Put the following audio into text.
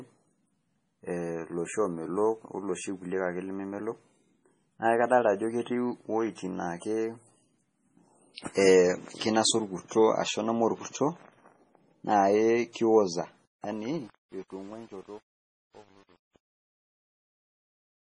loshi omelook oloshi kulie ake lememelok, na kadalta ajo ketiu woiting nake kinasa orkuto ashu ilang'a orkuto, naa ki oza, yani etong'ua enchoto okulo tokiting. Olainining'oni